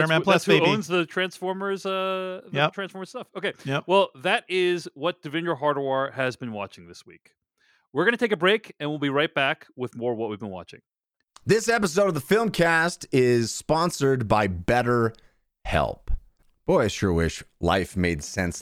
Paramount that's, Plus. That's who baby. owns the Transformers? Uh, the yep. Transformers stuff. Okay. Yep. Well, that is what Devindra Hardawar has been watching this week. We're gonna take a break, and we'll be right back with more what we've been watching. This episode of the Film Cast is sponsored by Better Help. Boy, I sure wish life made sense